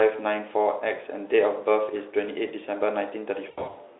nine four X and Date of birth IS twenty eight December nineteen thirty four